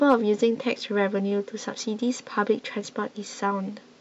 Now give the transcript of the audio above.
of using tax revenue to subsidise public transport is sound